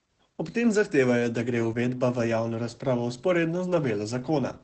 Ob tem zahtevajo, da gre uredba v javno razpravo vzporedno z novelo zakona.